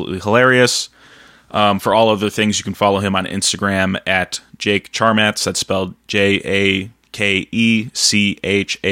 hilarious. Um, for all other things, you can follow him on Instagram at Jake Charmatz. That's spelled J A K E C H